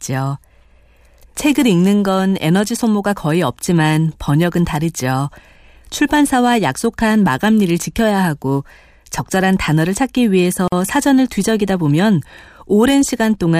일했죠. 책을 읽는 건 에너지 소모가 거의 없지만 번역은 다르죠. 출판사와 약속한 마감일을 지켜야 하고 적절한 단어를 찾기 위해서 사전을 뒤적이다 보면 오랜 시간 동안